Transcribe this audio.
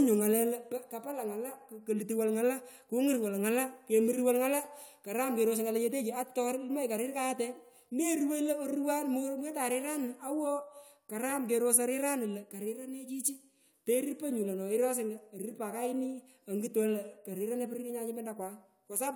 nyu ngale lo kapa lo ngala kolutu wolu ngala, kungur wolu ngala ikomuru wolu ngala karam kensoi ngalechetechu ata orumai karir kayete meruwoi lo aruwan mowetanye riranu owo karam kerosoi riranu lo karirane chichu teruponyu lo orupan kayni onguton lo karirane pororyenyan nyumi antakwang kwa sapu